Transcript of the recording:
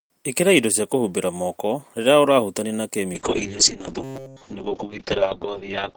ĩkĩra indo cia kũhumbĩra moko rĩrĩa ũrahutania na kemiko iria ciĩna thumu nĩguo kũgitĩra ngothi yaku.